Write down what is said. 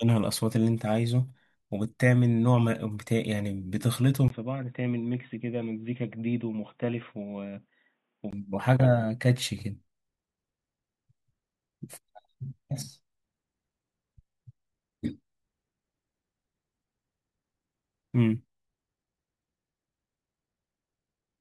منها الأصوات اللي أنت عايزه وبتعمل نوع ما بتا... يعني بتخلطهم في بعض تعمل ميكس كده مزيكا جديد ومختلف و... وحاجة كاتشي كده بس. مم.